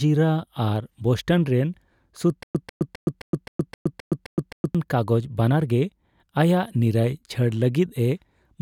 ᱟᱨ Boston ᱨᱮᱱ ᱥᱩᱛᱨᱮᱫ, ᱠᱟᱜᱚᱡᱽ ᱵᱟᱱᱟᱨ ᱜᱮ ᱟᱭᱟᱜ ᱱᱤᱨᱟᱹᱭ ᱪᱷᱟᱹᱲ ᱞᱟᱜᱤᱫ ᱮ